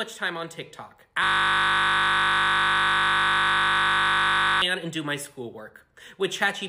much time on TikTok, plan and do my schoolwork. With